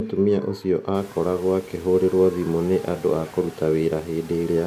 mũtumia ũcio aakoragwo akĩhũrĩrũo thimũ nĩ andũ a kũruta wĩra hĩndĩ ĩrĩa